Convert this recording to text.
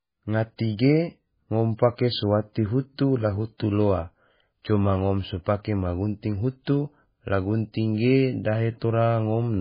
Ngati ge, ngom pake so wati hutu la hutu loa, coma ngom so pake ma gunting hutu, la gunting ge dahe tora ngom